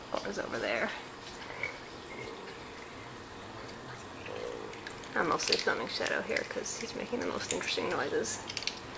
what was over there. I'm mostly filming Shadow here because he's making the most interesting noises.